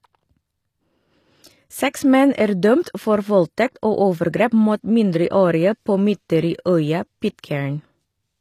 Seks menn er dømt for voldtekt og overgrep mot mindreårige på mytteri-øya Pitcairn.